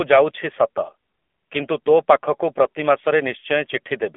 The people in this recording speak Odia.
ଯାଉଛି ସତ, କିନ୍ତୁ ତୋ ପାଖକୁ ପ୍ରତି ମାସରେ ନିଶ୍ଚୟ ଚିଠି ଦେବି ।